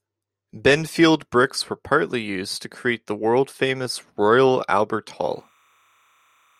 Binfield bricks were partly used to create the world-famous Royal Albert Hall.